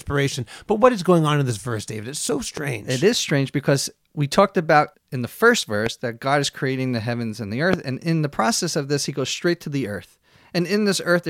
inspiration. But what is going on in this verse, David? It's so strange. It is strange because we talked about in the first verse that God is creating the heavens and the earth. And in the process of this, he goes straight to the earth. And in this earth,